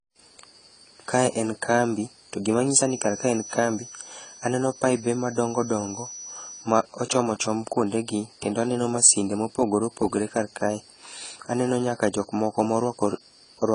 Kae en kambi, to gima nyisa ni kar ka en kambi, aneno paibe madongo dongo ma ochom ochom kwondegi, kendo aneno masinde mopogore opogore kar kae. Aneno nyaka jok moko morwako